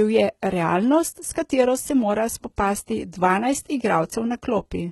je realnost, s katero se mora spopasti dvanajst igralcev na klopi.